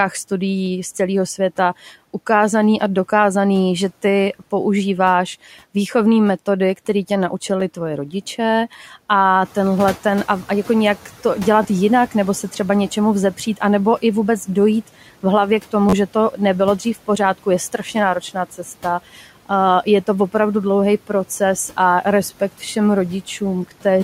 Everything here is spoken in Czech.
studií z celého světa ukázaný a dokázaný, že ty používáš výchovní metody, které tě naučili tvoje rodiče a tenhle ten a, a jako nějak to dělat jinak nebo se třeba něčemu vzepřít anebo i vůbec dojít v hlavě k tomu, že to nebylo dřív v pořádku, je strašně náročná cesta, je to opravdu dlouhý proces a respekt všem rodičům,